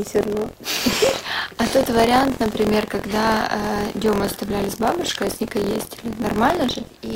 не свернула. А тот вариант, например, когда э, а, Дему оставляли с бабушкой, с Никой ездили, нормально же. И